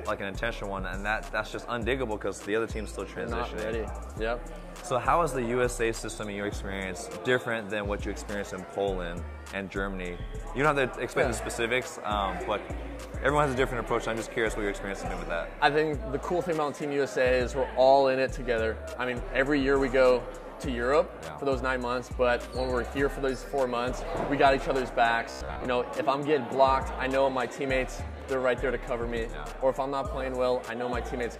like an intentional one. And that that's just undiggable because the other team's still transitioning. not ready. Yep. So how is the USA system in your experience different than what you experienced in Poland and Germany? You don't have to explain yeah. the specifics, um, but everyone has a different approach. So I'm just curious what your experience has been with that. I think the cool thing about Team USA is we're all in it together. I mean, every year we go, to Europe yeah. for those nine months, but when we are here for those four months, we got each other's backs. Yeah. You know, if I'm getting blocked, I know my teammates, they're right there to cover me. Yeah. Or if I'm not playing well, I know my teammates